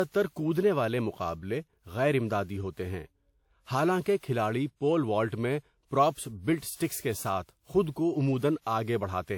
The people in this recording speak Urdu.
تر کودنے والے مقابلے غیر امدادی ہوتے ہیں، حالانکہ کھلاڑی پول والٹ میں پراپس بِلٹ سٹِکس کے ساتھ خود کو عموداََ آگے بڑھاتے